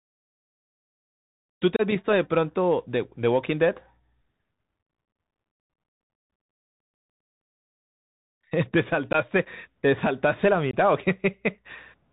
¿Tú te has visto de pronto de The Walking Dead? ¿Te saltaste, te saltaste la mitad o qué?